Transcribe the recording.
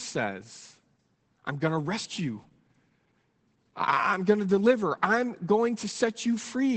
says, I'm going to rescue, I'm going to deliver, I'm going to set you free